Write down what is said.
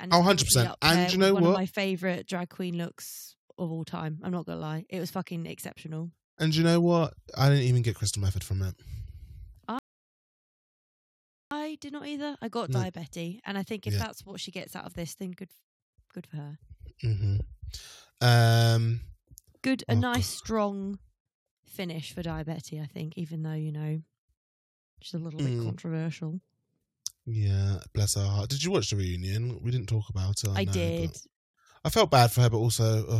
And oh, 100%. And you know one what? One of my favorite drag queen looks of all time. I'm not going to lie. It was fucking exceptional. And you know what? I didn't even get Crystal Methyd from it. I did not either. I got no. And I think if yeah. that's what she gets out of this, then good, good for her. Mm-hmm. Um, good, a oh, nice, God. strong finish for Daya Betty, I think, even though, you know, she's a little mm. bit hmm. controversial. Yeah, bless her heart. Did you watch the reunion? We didn't talk about it. I, I know, did. I felt bad for her, but also oh,